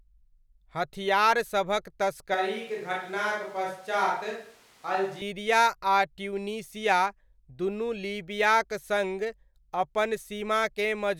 हथिआरसभक तस्करीक घटनाक पश्चात अल्जीरिया आ ट्यूनीशिया दुनू लीबियाक सङ्ग अपन सीमाकेँ